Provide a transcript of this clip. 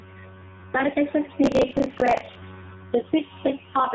Medications may be prescribed to treat sleep problems